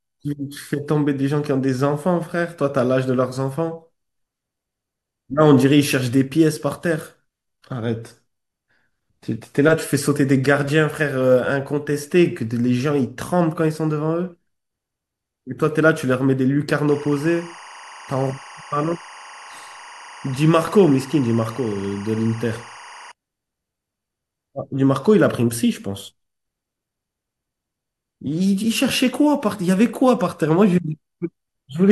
tu tu fais tomber des gens qui ont des enfants, frère. Toi, t'as l'âge de leurs enfants. Là, on dirait ils cherchent des pièces par terre. Arrête. T'es t'es là, tu fais sauter des gardiens, frère, euh, incontestés, que de- les gens, ils tremblent quand ils sont devant eux. Et toi, t'es là, tu leur mets des lucarnes opposées. T'en... Pardon? Di Marco, miskin, Di Marco, euh, de l'Inter. Ah, Di Marco, il a pris une psy, je pense. Il, il cherchait quoi par terre? Il y avait quoi par terre? Moi, je, je voulais